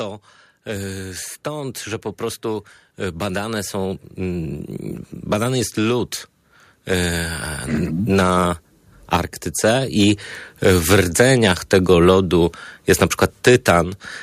to y, stąd, że po prostu y, badane są, mm, badany jest lód y, na Arktyce i w rdzeniach tego lodu jest na przykład tytan